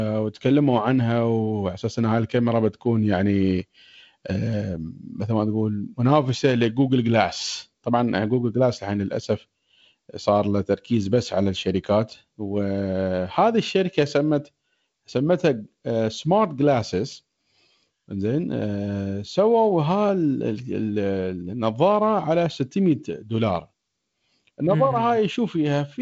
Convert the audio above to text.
آه، وتكلموا عنها وعلى اساس ان هاي الكاميرا بتكون يعني مثل ما تقول منافسه لجوجل جلاس طبعا جوجل جلاس الحين للاسف صار له تركيز بس على الشركات وهذه الشركه سمت سمتها سمارت جلاسز زين سووا هالنظاره على 600 دولار النظاره هاي شو فيها؟